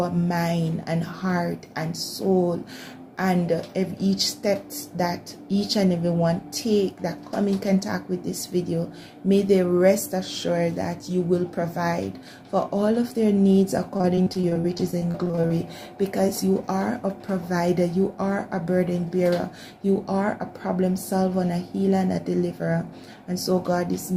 mind and heart and soul and each steps that each and everyone take that come in contact with this video may they rest assured that you will provide for all of their needs according to your riches and glory because you are a provider you are a burden bearer you are a problem solver and a healer and a deliverer and so god this